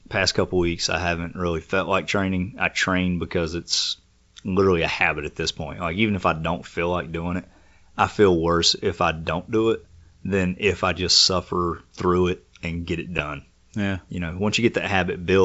past couple weeks, I haven't really felt like training. I train because it's literally a habit at this point. Like, even if I don't feel like doing it, I feel worse if I don't do it than if I just suffer through it and get it done. Yeah. You know, once you get that habit built,